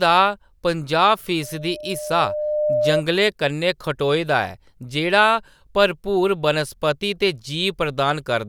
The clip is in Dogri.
दा पंजाह्‌‌ फीसदी हिस्सा जंगलें कन्नै खटोए दा ऐ, जेह्‌‌ड़ा भरपूर बनस्पति ते जीव प्रदान करदा